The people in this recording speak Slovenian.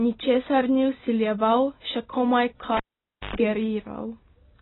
Ničesar ni vsiljeval, še komaj kaj sugeriral.